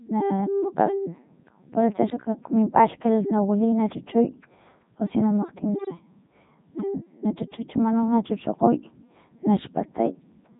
nakan paranatse xak kminpalk na wiliy na chuchuy osino makgtim na nachuchut mani no chuchukgoy naxpaty